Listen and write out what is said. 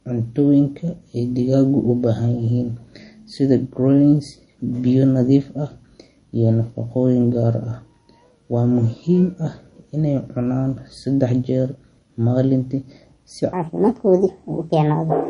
cuntooyinka ay digaaggu u baahan yihiin, sida grains, biyo nadiif ah, iyo nafaqooyin gaar ah. Waxaa muhiim ah iney cunaan saddex jeer maalintii si caafimaadkoodu u fiicnaado.